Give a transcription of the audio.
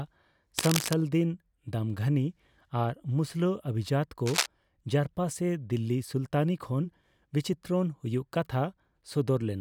ᱥᱟᱢᱥᱟᱞᱫᱤᱱ ᱫᱟᱢᱜᱷᱟᱱᱤ ᱟᱨ ᱢᱩᱥᱞᱟᱹ ᱚᱵᱷᱤᱡᱟᱛ ᱠᱚ ᱡᱟᱨᱯᱟ ᱥᱮ ᱫᱤᱞᱞᱤ ᱥᱩᱞᱛᱟᱱᱤ ᱠᱷᱚᱱ ᱵᱤᱪᱤᱛᱨᱚᱱ ᱦᱩᱭᱩᱜ ᱠᱟᱛᱷᱟ ᱥᱚᱫᱚᱨ ᱞᱮᱱᱟ